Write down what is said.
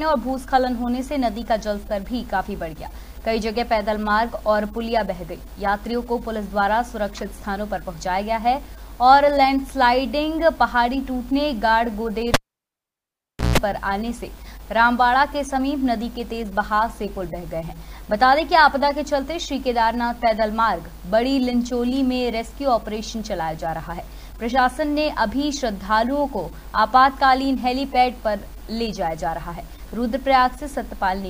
और भूस्खलन होने से नदी का जलस्तर भी काफी बढ़ गया कई जगह पैदल मार्ग और पुलिया बह गई यात्रियों को पुलिस द्वारा सुरक्षित स्थानों पर पहुंचाया गया है और लैंडस्लाइडिंग पहाड़ी टूटने गाड़ गोदेरों पर आने से रामबाड़ा के समीप नदी के तेज बहाव से पुल बह गए हैं बता दें कि आपदा के चलते श्री केदारनाथ पैदल मार्ग बड़ी लिंचोली में रेस्क्यू ऑपरेशन चलाया जा रहा है प्रशासन ने अभी श्रद्धालुओं को आपातकालीन हेलीपैड पर ले जाया जा रहा है रुद्रप्रयाग से सत्यपाल